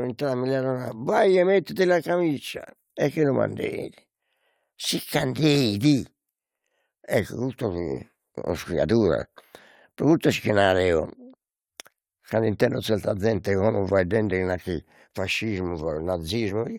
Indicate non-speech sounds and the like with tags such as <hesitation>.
'intradu a mi leare una, vai e mettiti la camicia, e che lu mandeit, sicch'andeit, ecco custu fit <unintelligible> criaduras, pro custu est su chi nar'eo, cando intendo zerta zente como faeddende chi nachi fascismu, <hesitation> nazismu, i-